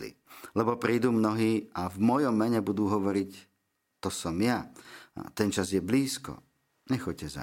lebo prídu mnohí a v mojom mene budú hovoriť, to som ja, a ten čas je blízko, nechoďte za